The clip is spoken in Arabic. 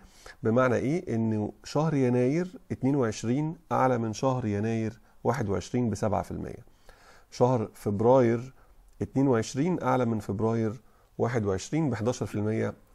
بمعنى ايه ان شهر يناير 22 اعلى من شهر يناير 21 ب 7% شهر فبراير 22 اعلى من فبراير 21 ب 11%